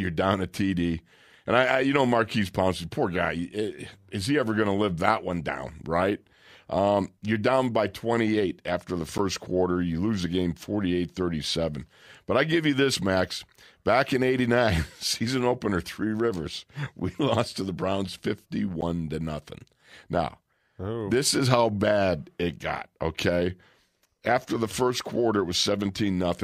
you're down a TD. And I, I you know, Maurkice Pouncey, poor guy, eh, is he ever going to live that one down? Right? Um, you're down by 28 after the first quarter. You lose the game 48 37. But I give you this, Max. Back in 89, season opener, Three Rivers, we lost to the Browns 51 to nothing. Now, oh. this is how bad it got, okay? after the first quarter, it was 17 nothing.